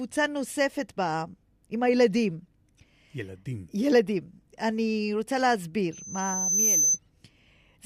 קבוצה נוספת בעם, עם הילדים. ילדים. ילדים. אני רוצה להסביר מה, מי אלה.